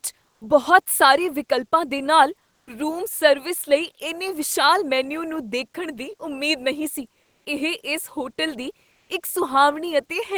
ਬਹੁਤ ਸਾਰੇ ਵਿਕਲਪਾਂ ਦੇ ਨਾਲ ਰੂਮ ਸਰਵਿਸ ਲਈ ਇੰਨੇ ਵਿਸ਼ਾਲ ਮੀਨੂ ਨੂੰ ਦੇਖਣ ਦੀ ਉਮੀਦ ਨਹੀਂ ਸੀ ਇਹ ਇਸ ਹੋਟਲ ਦੀ ਇੱਕ ਸੁਹਾਵਣੀ ਅਤੇ